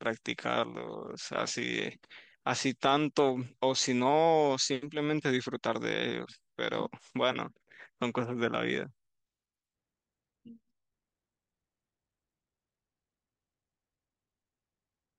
practicarlos, así así tanto o si no simplemente disfrutar de ellos, pero bueno, son cosas de la vida.